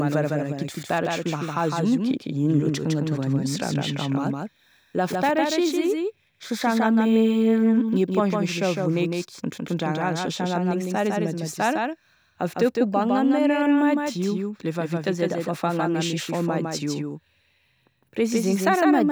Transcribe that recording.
managny varavara kidy fitaratry la hazo io monko ino lotry gn'agnadiovagny an'io sy raha misy raha maro la fitaratry izy sasagna ame éponge misy savony eky hitondragny an'azy sasagny amin'igny sara izy madio sara avy teo kobanigny ame rano madio lefa vita izay da fafagny ame chiffon madio precisegny sara